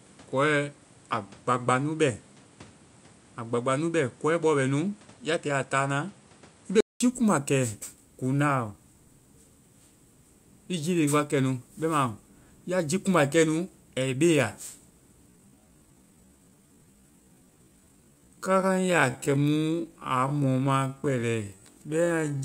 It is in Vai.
Kɔɛ, a gbagba nu bɛ. A gbagba nu bɛ. Kɔɛ bɔ bɛ nu, ya tiie a ta na, i be jii kuŋba kɛ kuŋda ɔ. I ji leŋ wa kɛ nu. Bɛma ya ji kuŋba kɛe nu, ai be ya. Kaka nge a kɛmu a mɔŋ ma kpɛlɛ.